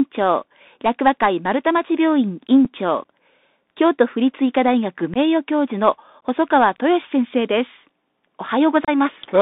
長楽和会丸太町病院院長京都府立医科大学名誉教授の細川豊先生ですおはようございますおはよ